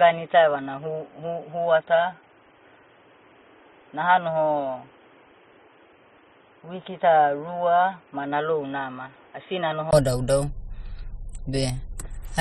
lagani ta evana hu- hu- hua ta. Naha noho, wiki ta rua, ma nalou nama. Asi nanoho daudau. Beh,